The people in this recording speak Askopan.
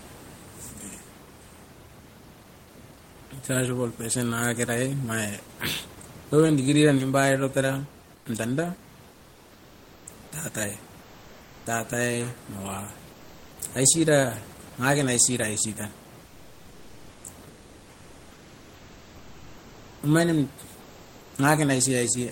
nangakerai e omai uruain diki diran nimpaiero tera mm tanda tatai, tatai moa. Aisi ra nangake naisi raisi tan, omainim nangake naisi aisi